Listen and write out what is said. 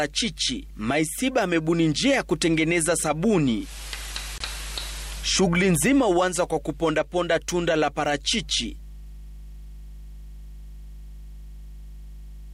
parachichi, Maisiba amebuni njia ya kutengeneza sabuni Shughuli nzima huanza kwa kupondaponda tunda la parachichi